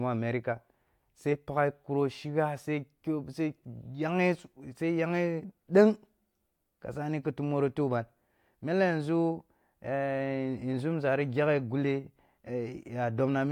a america, sai paghe kuro shigha, sai yanghe, sai yanghe ɗung, kasani ki tumori tuh ban, mele yanzu nzumzari gya’ghe gule a dobna